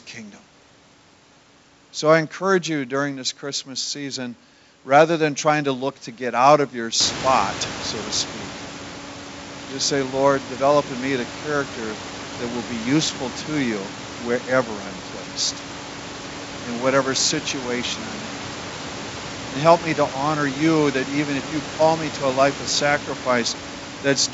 kingdom. So I encourage you during this Christmas season, rather than trying to look to get out of your spot, so to speak, to just say, Lord, develop in me the character that will be useful to you wherever I'm placed, in whatever situation I'm in. And help me to honor you that even if you call me to a life of sacrifice that's